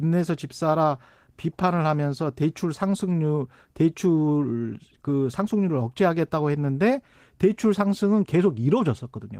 빚내서 집사라 비판을 하면서 대출 상승률 대출 그 상승률을 억제하겠다고 했는데 대출 상승은 계속 이루어졌었거든요.